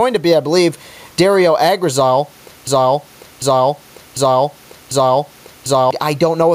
going to be, I believe, Dario Agrazal. I don't know what